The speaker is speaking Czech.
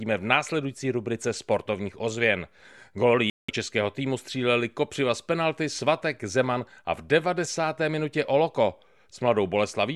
v následující rubrice sportovních ozvěn. Góly českého týmu stříleli Kopřiva z penalty, Svatek, Zeman a v 90. minutě Oloko. S mladou Boleslaví